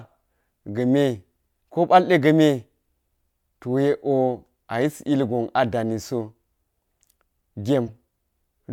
ga̱ me ko ɓal ɗe ga̱ me to yek wo a yis ilgon a dari so gem